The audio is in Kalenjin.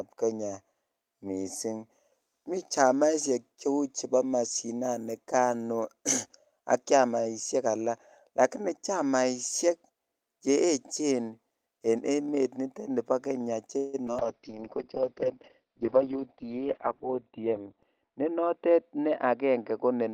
kenyaaa chamaisheek cheeecheen eng kenyaa kocheuuu UDA notok ko